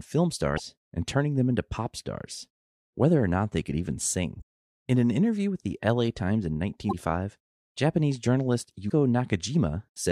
film stars and turning them into pop stars, whether or not they could even sing. In an interview with the LA Times in 1995, Japanese journalist Yukiko Nakajima